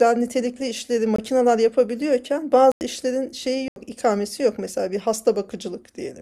nitelikli işleri makineler yapabiliyorken bazı işlerin şeyi yok, ikamesi yok. Mesela bir hasta bakıcılık diyelim